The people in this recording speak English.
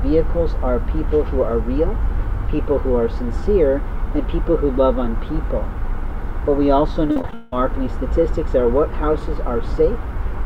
vehicles are people who are real, people who are sincere, and people who love on people. What we also know from marketing statistics are what houses are safe,